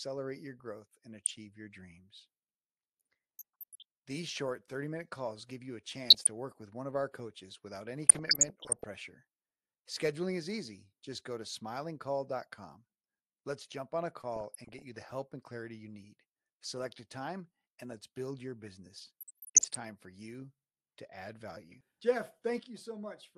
accelerate your growth and achieve your dreams. These short 30 minute calls give you a chance to work with one of our coaches without any commitment or pressure. Scheduling is easy. Just go to smilingcall.com. Let's jump on a call and get you the help and clarity you need. Select a time and let's build your business. It's time for you to add value. Jeff, thank you so much